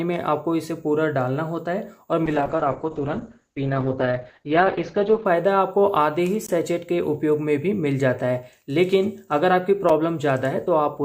में आपको इसे पूरा डालना होता है और मिलाकर आपको तुरंत पीना होता है या इसका जो फ़ायदा आपको आधे ही सैचेट के उपयोग में भी मिल जाता है लेकिन अगर आपकी प्रॉब्लम ज़्यादा है तो आप